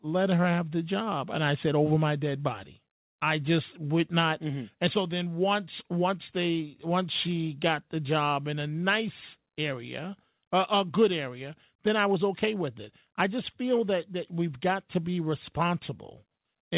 let her have the job. And I said, over my dead body. I just would not. Mm-hmm. And so then once, once they, once she got the job in a nice area, a, a good area, then I was okay with it. I just feel that, that we've got to be responsible